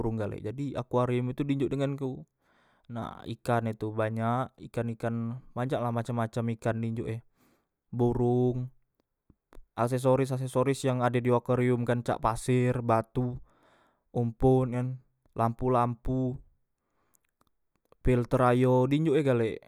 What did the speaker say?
borong galek jadi akuarium e tu di njuk dengan ku nah ikan e tu banyak ikan ikan bancak lah macam ikan dinjok e borong asesoris asesoris yang ade di akuarium kan cak paser batu ompot kan lampu lampu pilter ayo dinjok e galek